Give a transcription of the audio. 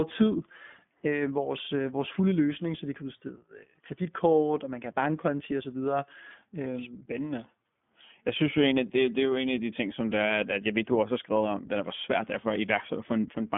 tid øh, vores, øh, vores fulde løsning, så vi kan udstede øh, kreditkort, og man kan have bankkonti osv. Øh. Spændende. Jeg synes jo egentlig, det, det er jo en af de ting, som der, at jeg ved, du også har skrevet om, det er, hvor svært det er for iværksætter få en, få en